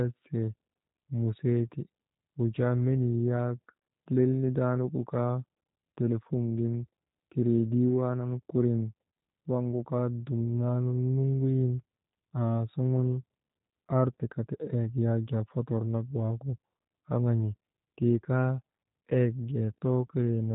sire museeti. Waŋ jaa menii lel nindaanu kaa telefun gin kireedii waanan kurin waŋgu kaa dumnan nuŋguyin aasuŋun artika ti eyek yaak jaa fotor nak waagu oŋan̰i. Tii kaa eyek jee too kelee